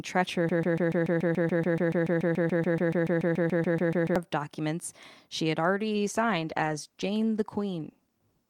treacherously of documents she had already signed as Jane the Queen.